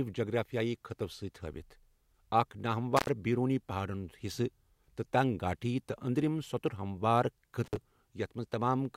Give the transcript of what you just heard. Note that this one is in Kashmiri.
جگرافِیٲیی خٕطو سٕتۍ ہٲوِتھ اكھ ناہموار بیرونی پہاڈن ہُند حِصہٕ تہٕ تنگ گھاٹی، تہٕ اندرم سوتر ہموار خٕطہٕ ، یتھ منز تمام